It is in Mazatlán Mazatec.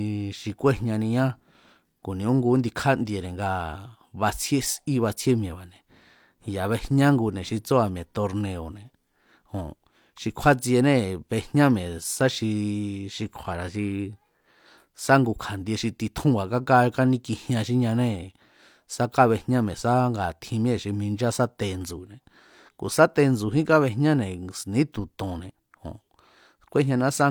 xi kúéjñaniñá ku̱ni úngu índi kjandiene̱ ngaa̱ a̱ batsjíé sí batjíé mi̱e̱ba̱ne̱ ya̱ bejñá ngune̱ xi tsúa̱ mi̱e̱ torneo̱ne̱ joo̱n xi kjúátsienée̱ béjñá mi̱e̱ sá xi xi kju̱a̱ra̱ xi sa ngu kja̱ndie xi titjúnba̱ káká káníkijiean xí ñanée̱ sá kabejñá mi̱e̱ sá ngaa̱ tjin xi minchá sa tendsu̱ne̱ ku̱ sá tenndsu̱jín kábejñáne̱ ni̱ítu̱ to̱nne̱ joo̱n, kúéjñaniá sa